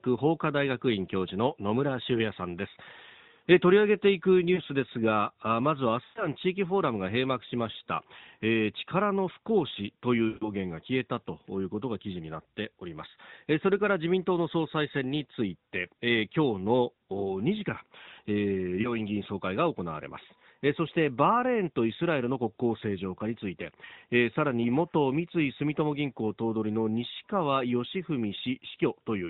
学法科大学院教授の野村修也さんです。え取り上げていくニュスですが、あまずは ASEAN 地域フォーラムが閉幕しました、えー、力の不行使とい表現が消えたということが記事になっております。えそれから自民党の総裁選について、えー、今日の2時から、えー、院議員総会が行われます、えー、そしてバーレーンとイスラエルの国交正常化について、えー、さらに元三井住友銀行頭取の西川義文氏死去とい